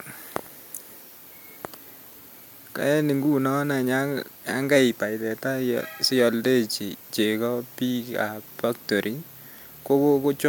ko en ingunon any yoon kaibai teta sioldechi cheko biikab factory ko